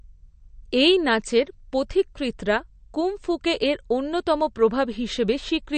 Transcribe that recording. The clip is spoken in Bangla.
এই নাচের পথিকৃৎরা কুংফুকে এর অন্যতম প্রভাব হিসেবে স্বীকৃতি